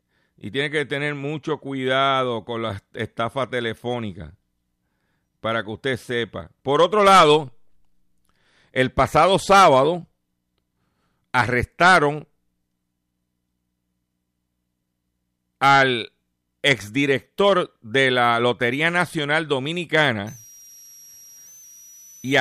Y tiene que tener mucho cuidado con la estafa telefónica para que usted sepa. Por otro lado, el pasado sábado arrestaron al exdirector de la Lotería Nacional Dominicana y